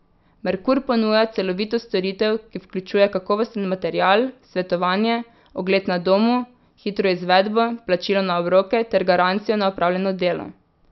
Merkur ponuja celovito storitev, ki vključuje kakovosten material, svetovanje, ogled na domu, hitro izvedbo, plačilo na obroke ter garancijo na opravljeno delo.